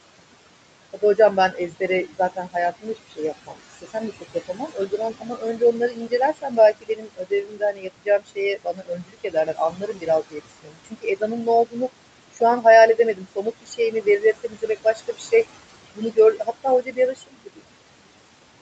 Tabii hocam ben ezbere zaten hayatımda hiçbir şey yapmam. İstesem de çok yapamam. O zaman ama önce onları incelersen belki benim ödevimde hani yapacağım şeye bana öncülük ederler. Anlarım biraz diye düşünüyorum. Çünkü EDA'nın ne olduğunu şu an hayal edemedim. Somut bir şey mi? Verileri temizlemek başka bir şey. Bunu gör. Hatta hoca bir ara şey dedi.